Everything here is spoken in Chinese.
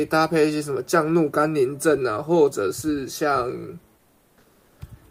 搭配一些什么降怒甘宁阵啊，或者是像